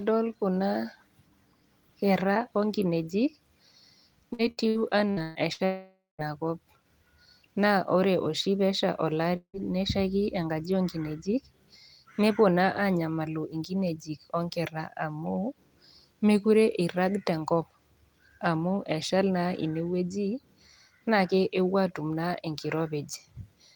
adol Kuna kera o inkinejik, netiu anaa eshaita Ina kop, naa ore oshi pee esha olari neshaiki enkaji oo nkinejik, nepuo naa anyamalu inkinejik o nkera amu, mekure eirag tenkop amu eshali naa ine wueji naake epuo aatum naa enkiropij,